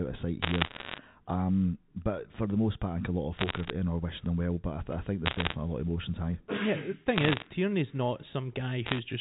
out of sight here. Um, but for the most part, I think a lot of folk are in or wishing them well. But I, th- I think there's definitely a lot of emotions high. Yeah, the thing is, Tierney's not some guy who's just